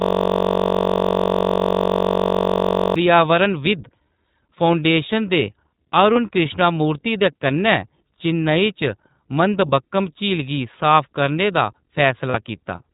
पर्यावरणविद् foundation दे अरुण कृष्णमूर्ति दे कन्नै चेन्नई च मदंबक्कम झील गी साफ करने दा फैसला कीता।